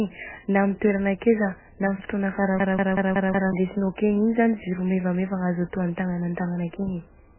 igny na amin'ny toerana akaiza na am fotôna karakory indesinô akegny zany jiro mevamevagna azo atô antagnana antagnana.